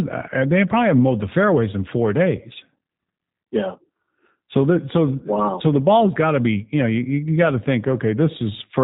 uh, they probably have mowed the fairways in four days. Yeah. So the so wow. so the ball's got to be you know you, you got to think okay this is for